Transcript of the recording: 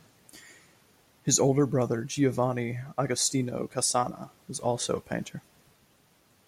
His older brother Giovanni Agostino Cassana was also a painter.